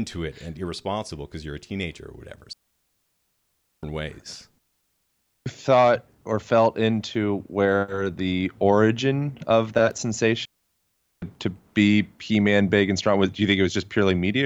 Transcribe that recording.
into it and irresponsible because you're a teenager or whatever. different ways. thought or felt into where the origin of that sensation to be P Man big and strong was? Do you think it was just purely media